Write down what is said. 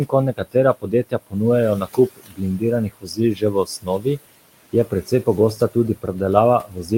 ko nekatera podjetja ponujajo nakup blindiranih vozil že v osnovi, je precej pogosta tudi predelava vozil